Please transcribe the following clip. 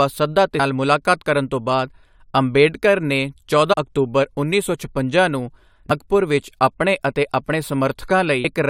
ਸੱਧਾਤਿਸਾ ਨਾਲ ਮੁਲਾਕਾਤ ਕਰਨ ਤੋਂ ਬਾਅਦ, ਅੰਬੇਡਕਰ ਨੇ ਚੌਦਾਂ ਅਕਤੂਬਰ ਉੱਨੀ ਸੌ ਛਪੰਜਾ ਨੂੰ ਨਾਗਪੁਰ ਵਿੱਚ ਆਪਣੇ ਅਤੇ ਆਪਣੇ ਸਮਰਥਕਾਂ ਲਈ ਇੱਕ